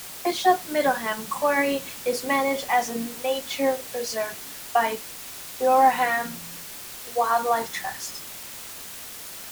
Bishop Middleham Quarry is managed as a Nature Reserve by the Durham Wildlife Trust.